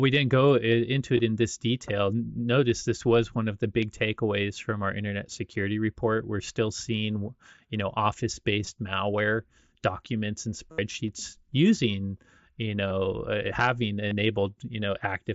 we didn't go into it in this detail, notice this was one of the big takeaways from our internet security report. We're still seeing, you know, office-based malware documents and spreadsheets using you know, uh, having enabled, you know, active